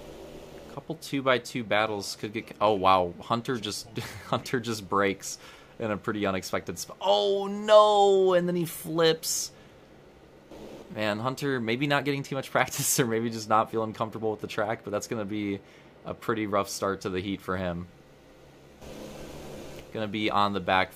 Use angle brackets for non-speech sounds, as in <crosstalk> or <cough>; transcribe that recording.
couple two by two battles could get. Oh wow, Hunter just <laughs> Hunter just breaks in a pretty unexpected spot. Oh no! And then he flips man. Hunter maybe not getting too much <laughs> practice or maybe just not feeling comfortable with the track, but that's going to be a pretty rough start to the heat for him. Going to be on the back